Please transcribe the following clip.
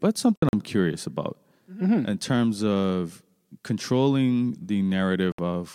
but something I'm curious about mm-hmm. in terms of controlling the narrative of